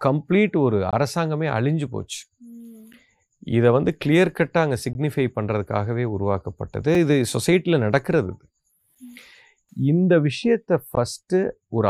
complete ஒரு அரசாங்கமே அழிஞ்சு போச்சு இதை வந்து கிளியர் கட்டாக அங்கே சிக்னிஃபை பண்ணுறதுக்காகவே உருவாக்கப்பட்டது இது சொசைட்டியில் நடக்கிறது இந்த விஷயத்தை ஃபஸ்ட்டு ஒரு